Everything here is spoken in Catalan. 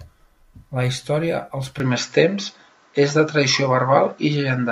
La història als primers tems és de tradició verbal i llegendària.